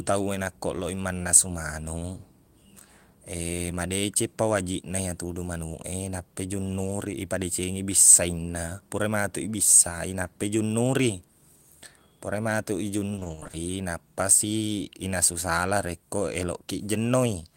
tau e nako loq i mannasu manuq, madecengpa wajiqna iya tuduq manuq e nappa ijunnuri, ipadeccengi bissainna. Pura matuq ibissai nappa ijunnuri. Purai matuq ijunnuri, nappasi inasu sala rekko eloqkiq jenno i.